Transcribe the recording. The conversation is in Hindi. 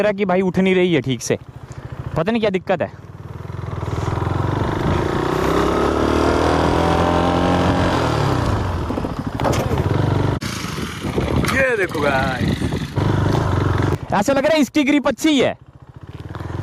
रहा है कि भाई उठ नहीं रही है ठीक से पता नहीं क्या दिक्कत है ये देखो ऐसा लग रहा है इसकी ग्रिप अच्छी है